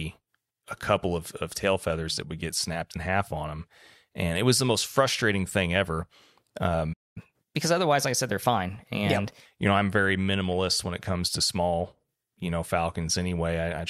a couple of, of tail feathers that would get snapped in half on them, and it was the most frustrating thing ever. Um, because otherwise, like I said, they're fine, and yep. you know I'm very minimalist when it comes to small, you know, falcons. Anyway, I, I